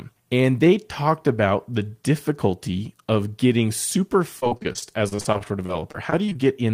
And they talked about the difficulty of getting super focused as a software developer. How do you get in